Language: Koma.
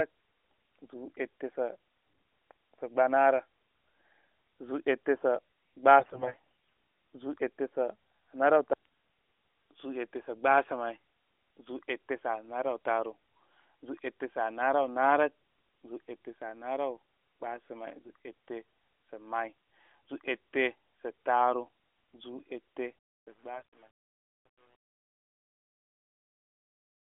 zúú ete sa gbanaarə, zúú ete sa gbasamay, zúú ete sa anaraw taaru zúú ete sa gbasamay, zúú ete sa anarawtaaru, zúú ete sa anarawnaarək, zúú ete anaraw gbasa may, zúú ete sa may. zúú ete sa taaru, zúú ete sa gbasa may, zúú ete sa naraw taaru.